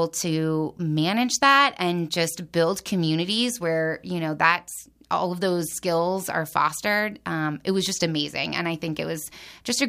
to manage that and just build communities where you know that's all of those skills are fostered. Um, it was just amazing, and I think it was just a